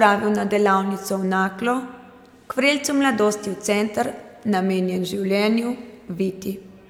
odpravil na delavnico v Naklo, k vrelcu mladosti v center, namenjen življenju, Viti.